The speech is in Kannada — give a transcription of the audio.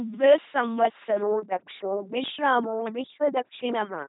ಉಗ್ರಃ ಸಂವತ್ಸರೋ ದಕ್ಷೋ ವಿಶ್ರಾಮೋ ವಿಶ್ವದಕ್ಷಿಣಃ।